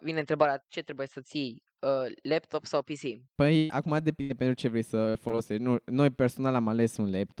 vine întrebarea ce trebuie să ții uh, laptop sau PC? Păi, acum depinde pentru ce vrei să îl folosești. Nu, noi personal am ales un laptop.